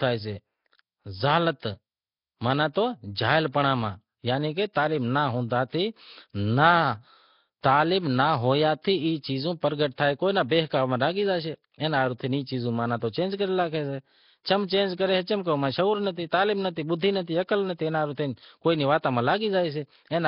تھیاشو؟ زالت ماناں تو جاہل پنڑا یعنی کہ تعلیم ناں ہوئے تو ای شیزوں پرگھٹ تھیں ان بیہکاوو میں لاگی زاشیں اینا ہاروں انی شیزوں چینج کریں سیں، کم چینج کریں، چم کہ تعلیم نتھی، شعور نتھی، عقل نتھی، بدہی نتھی، اینا ہاروں تھے اوئے ری واتوں ماتھے لاگی زاشیں، اینا